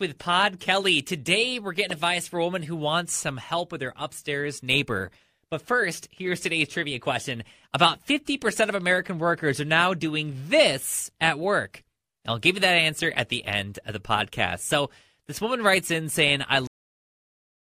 with Pod Kelly. Today we're getting advice for a woman who wants some help with her upstairs neighbor. But first, here's today's trivia question. About 50% of American workers are now doing this at work. I'll give you that answer at the end of the podcast. So, this woman writes in saying, I